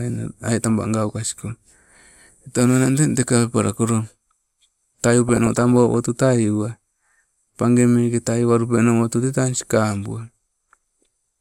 gauwainang ai taba gaukasiko, etanuwainang eng eka, wepalakolo talupenoo ang, wong wutu taiawai. Page meke te taiuwalupenato e tang sikabuwai,